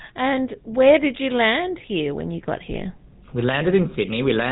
and where did you land here when you got here we landed in sydney we